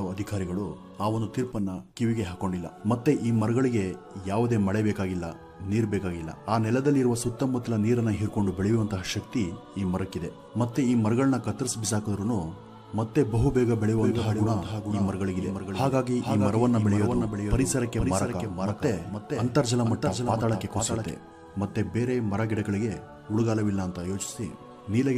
ಅಧಿಕಾರಿಗಳು ಆ ಒಂದು ತೀರ್ಪನ್ನ ಕಿವಿಗೆ ಹಾಕೊಂಡಿಲ್ಲ ಮತ್ತೆ ಈ ಮರಗಳಿಗೆ ಯಾವುದೇ ಮಳೆ ಬೇಕಾಗಿಲ್ಲ ನೀರ್ ಬೇಕಾಗಿಲ್ಲ ಆ ನೆಲದಲ್ಲಿರುವ ಸುತ್ತಮುತ್ತಲ ನೀರನ್ನ ಹೀರ್ಕೊಂಡು ಬೆಳೆಯುವಂತಹ ಶಕ್ತಿ ಈ ಮರಕ್ಕಿದೆ ಮತ್ತೆ ಈ ಮರಗಳನ್ನ ಕತ್ತರಿಸಿ ಬಿಸಾಕಿದ್ರು ಮತ್ತೆ ಬಹುಬೇಗ ಬೆಳೆಯುವಂತಹ ಗುಣ ಈ ಮರಗಳಿಗಿದೆ ಹಾಗಾಗಿ ಈ ಮರವನ್ನ ಬೆಳೆಯೋದು ಪರಿಸರಕ್ಕೆ ಮಾರಕ ಮತ್ತೆ ಅಂತರ್ಜಲ ಮಟ್ಟ ಪಾತಾಳಕ್ಕೆ ಕುಸಿಯುತ್ತೆ ಮತ್ತೆ ಬೇರೆ ಮರಗಿಡಗಳಿಗೆ ಉಳುಗಾಲವಿಲ್ಲ ಅಂತ ಯೋಚಿಸಿ ನೀಲಗಿರಿ